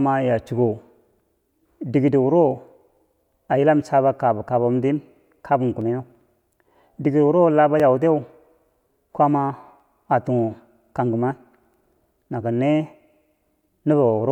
a ya chiko dikedo wuro a yila chaka kaba kabumtim kabum komeu dikewuro labo yautiyeu kwaama a tunghu kankuma na kom ne nubo wuro